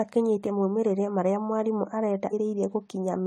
ũtakinyĩtie moimĩrĩra marĩa mwarimũ akwendaga nĩakuhĩrĩirie gũkinyia